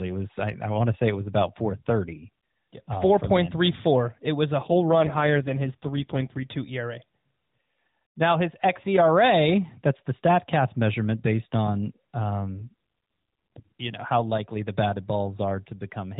It was I, I want to say it was about 430. Yeah. Uh, 4.34. It was a whole run yeah. higher than his 3.32 ERA. Now his xERA, that's the Statcast measurement based on um, you know how likely the batted balls are to become